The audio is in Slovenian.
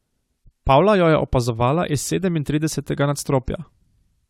Pavla jo je opazovala iz sedemintridesetega nadstropja.